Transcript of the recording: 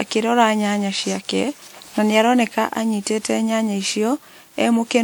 yake, na nĩaroneka e mũkenu